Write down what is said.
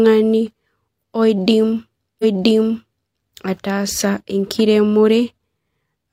oltung'ani oidim ataasa enkiremore